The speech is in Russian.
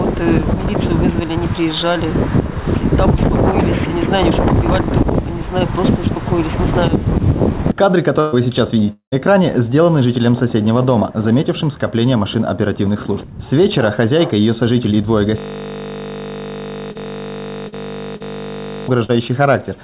как э, милицию вызвали, они приезжали. Там успокоились, я не знаю, они уже убивали друг не знаю, просто успокоились, не знаю. Кадры, которые вы сейчас видите экране, сделаны жителем соседнего дома, заметившим скопление машин оперативных служб. С вечера хозяйка, ее сожители и двое гостей угрожающий характер,